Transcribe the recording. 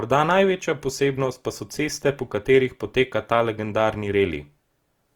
Morda največja posebnost pa so ceste po katerih poteka ta legendarni reli.